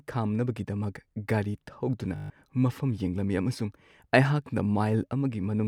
ꯈꯥꯝꯅꯕꯒꯤꯗꯃꯛ ꯒꯥꯔꯤ ꯊꯧꯗꯨꯅ ꯃꯐꯝ ꯌꯦꯡꯂꯝꯃꯤ ꯑꯃꯁꯨꯡ ꯑꯩꯍꯥꯛꯅ ꯃꯥꯏꯜ ꯑꯃꯒꯤ ꯃꯅꯨꯡꯗ